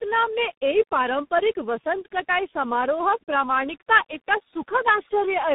वियतनाममे एहि पारम्परिक वसन्त कटाइ समारोहक प्रामाणिकता एकटा सुखद आश्चर्य